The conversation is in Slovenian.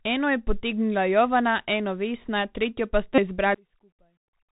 Eno je potegnila Jovana, eno Vesna, tretjo pa sta izbrali skupaj.